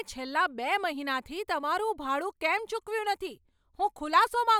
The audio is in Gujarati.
છેલ્લા બે મહિનાથી તમારું ભાડું કેમ ચૂકવ્યું નથી? હું ખુલાસો